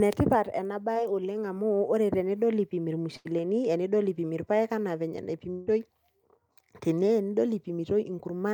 Enetipat ena bae oleng amu ore tenidol eipimi irmusheleni , tenidol eipimi irpaek anaa venye naipimitoi tene tenidol eipimitoi inkurman